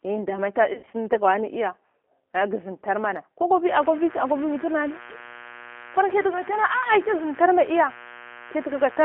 ai yita sim duvi wa iya ah ga zundi tarmana ko kwavi akwa vivi tinni unh kwani ghindi vitr tari ah yr tandi mai iya hyati